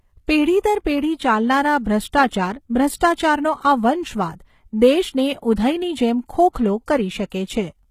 પેઢી દર પેઢી ચાલનારા ભ્રષ્ટાચાર, ભ્રષ્ટાચારનો આ વંશવાદ, દેશને ઊધઈની જેમ ખોખલો કરી શકે છે.